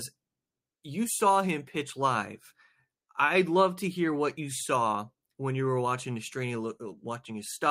you saw him pitch live. I'd love to hear what you saw when you were watching Nastrini, uh, watching his stuff,